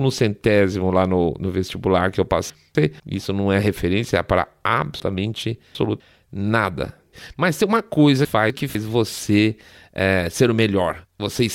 no centésimo lá no, no vestibular que eu passei, isso não é referência para absolutamente nada. Mas tem uma coisa que faz você é, ser o melhor, você